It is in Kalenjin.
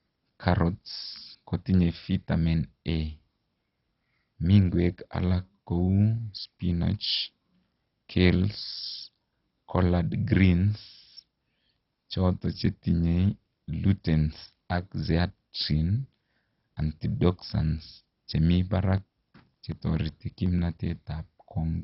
carrots kotinye vitamen A ,mi ngwek alak kou spinaj, kales, kolard greens choton chetinye lutens ak liatrin, anti doksan chemi barak chetoreti kimnatet chebo konda.